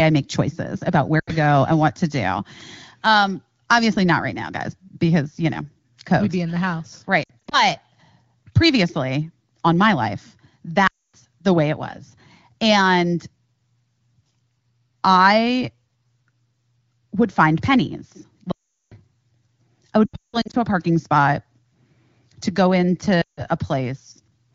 I make choices about where go and what to do. Um, obviously not right now, guys, because you know, codes. we'd be in the house, right? But previously on my life, that's the way it was, and I would find pennies. I would pull into a parking spot to go into a place